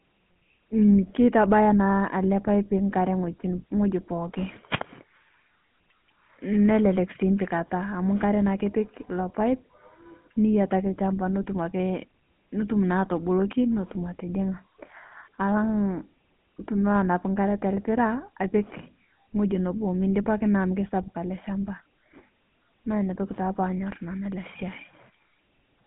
mmh keitabaya naa ale pipe nkare ng'ojitin ng'oji pooki, nnelelek sii mpikata amu nkare naake ipik ilo pipe niyataki lchamba nitum akee nitum naa atoboloki netum atijing'a, alang' tunulo anapu nkare telpira apik ng'oji nebo midipaki naa amu keisapuk ale shamba. Naa inia toki taa panyor nanu ana siai.